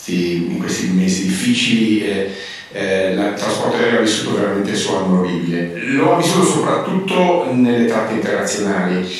questi in questi mesi difficili. Eh, eh, la, il trasporto aereo ha vissuto veramente il suo anno orribile. Lo ha vissuto soprattutto nelle tratte internazionali